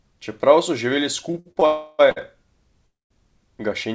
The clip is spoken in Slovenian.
Čeprav so živeli skupaj, ga še